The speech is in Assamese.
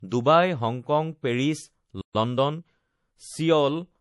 Dubai Hong Kong Paris London Seoul